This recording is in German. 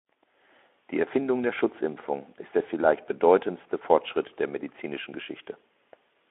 Die Erfindung der Schutzimpfung ist der vielleicht bedeutendste Fortschritt der medizinischen Geschichte.